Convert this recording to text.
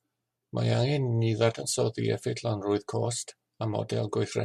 Mae angen i ni ddadansoddi effeithiolrwydd cost a model